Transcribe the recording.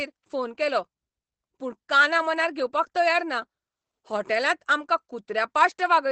Phone केलो, पूण कानामनार घेवपाक तयार ना! हॉटेलांत आमकां कुत्र्या पाश्ट